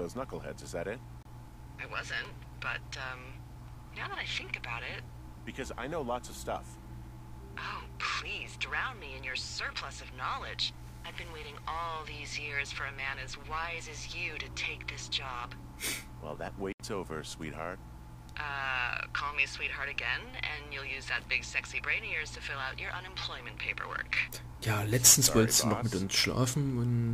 those knuckleheads, is that it? I wasn't, but um, now that I think about it... Because I know lots of stuff. Oh, please, drown me in your surplus of knowledge. I've been waiting all these years for a man as wise as you to take this job. well, that wait's over, sweetheart. Uh, call me sweetheart again, and you'll use that big sexy brain of yours to fill out your unemployment paperwork. Ja, letztens wolltest du noch mit uns schlafen und